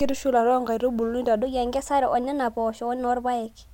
enkitushulata oo nkaitubulu, nitadoyio enkesare oo Nena poosho wenoo rpayek.